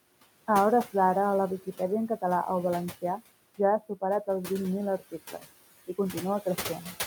A hores d'ara la Viquipèdia en català o valencià, ja ha superat els vint mil articles, i continua creixent.